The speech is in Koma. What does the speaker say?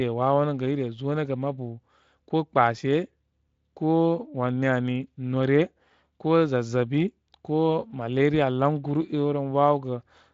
re wawogə ire zo nəgə inabu, ko kpashe ko wan ni ani. Nore, ko zazz a bi, ko malaria, laŋguru i rew ren wawogə